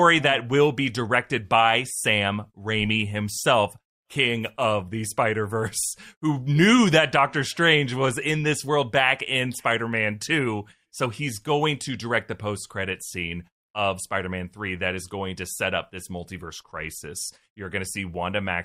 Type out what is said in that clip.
story that will be directed by Sam Raimi himself, king of the Spider Verse, who knew that Doctor Strange was in this world back in Spider Man 2 so he's going to direct the post credit scene of Spider Man 3 that is going to set up this multiverse crisis. You're going to see Wanda